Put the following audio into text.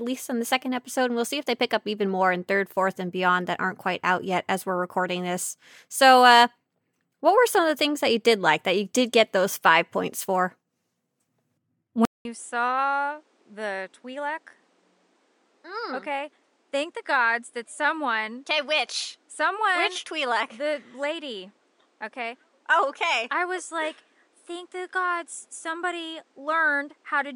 least in the second episode. And we'll see if they pick up even more in third, fourth, and beyond that aren't quite out yet as we're recording this. So, uh, what were some of the things that you did like that you did get those five points for? When you saw the Twi'lek, mm. okay, thank the gods that someone. Okay, which? Someone. Which Twi'lek? The lady, okay? Oh, okay. I was like, thank the gods somebody learned how to